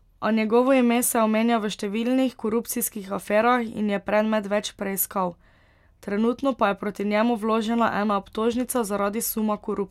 A njegovo ime se omenja v številnih korupcijskih aferah in je predmet več preiskav, trenutno pa je proti njemu vložena ena obtožnica zaradi suma